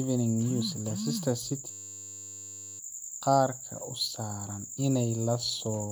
Evening News) Leicester City qarka u saaran inay la soo